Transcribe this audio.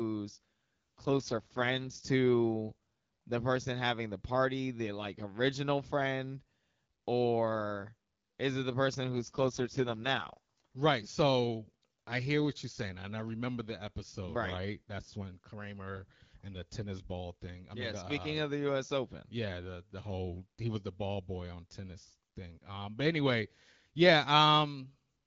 who's closer friends to the mm-hmm. person having the party, the like original friend, or is it the person who's closer to them now? Right. So I hear what you're saying, and I remember the episode. Right. right? That's when Kramer and the tennis ball thing. I yeah. Mean, speaking uh, of the U.S. Open. Yeah. The the whole he was the ball boy on tennis thing. Um. But anyway, yeah. Um.